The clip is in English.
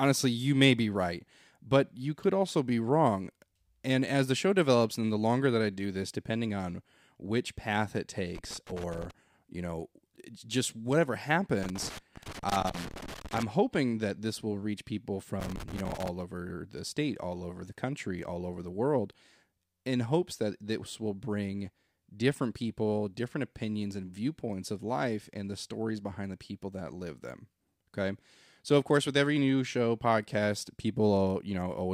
honestly, you may be right, but you could also be wrong. And as the show develops and the longer that I do this, depending on which path it takes or, you know, just whatever happens, um, I'm hoping that this will reach people from, you know, all over the state, all over the country, all over the world, in hopes that this will bring different people, different opinions and viewpoints of life and the stories behind the people that live them. Okay. So of course with every new show podcast, people you know always